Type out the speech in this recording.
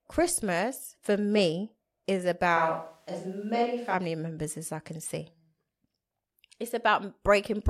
Christmas for me is about as many family members as I can see. It's about breaking